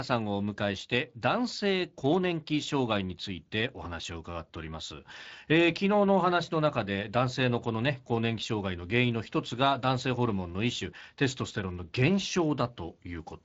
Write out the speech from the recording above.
さんをお迎えして男性更年期障害についてお話を伺っております、えー、昨日のお話の中で男性のこのね更年期障害の原因の一つが男性ホルモンの一種テストステロンの減少だというこ